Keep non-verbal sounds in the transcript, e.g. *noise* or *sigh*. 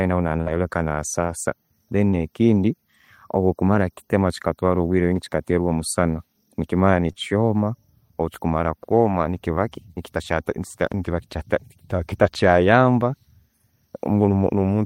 naawe nayoreka nasasa. Then ne'kindi, obwokumara kitema okamara obwire orbundi chikaterwa omusana, chimara nekyoma, bwechikumara kwoma, nechiba ne *hesitation* nechitayamba. *unintelligible*